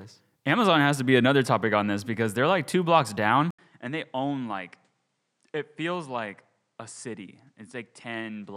Amazon has to be another topic on this because they're like two blocks down and they own like it feels like a city. It's like 10